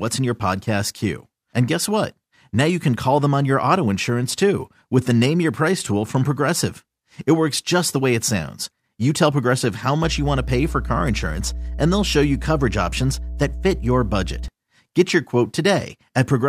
what's in your podcast queue. And guess what? Now you can call them on your auto insurance too with the Name Your Price tool from Progressive. It works just the way it sounds you tell Progressive how much you want to pay for car insurance, and they'll show you coverage options that fit your budget. Get your quote today at